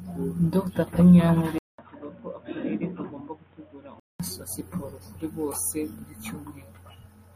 Dr Kanyankore avuga ko akarere kagomba gutegura umunsi wa siporo kuri bose buri cyumweru